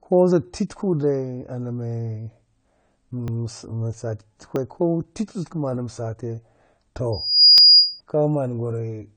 ku zna wuda titkwe an mana cati titkwe ma sati u to ka mana a gure,